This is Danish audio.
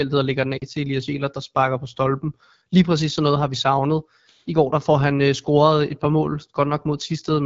feltet og lægger den af til Elias Jæler, der sparker på stolpen. Lige præcis sådan noget har vi savnet. I går der får han øh, scoret et par mål, godt nok mod Tisted,